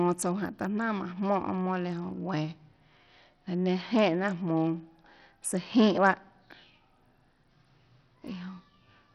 tsouã jánhå taã jnanà manã jmonèmole onã guenå laã nenã jenè jnanà jmonå søã jínhå bahâ iã